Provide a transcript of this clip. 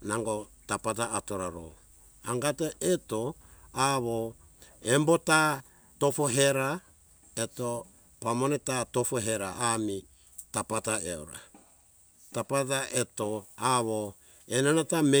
nango tapa ta atoraro angato eto awo embo ta tofo hera eto pamone ta tofo hera ami tapa ta heora tapa ta eto awo erarata ta